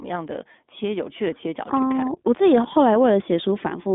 么样的切有趣的切角去看？我自己后来为了写书，反复